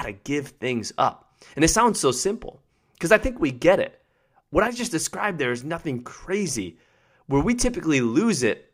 to give things up. And it sounds so simple because I think we get it. What I just described there is nothing crazy. Where we typically lose it